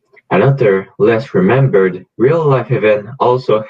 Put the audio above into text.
Another, less-remembered, real-life event also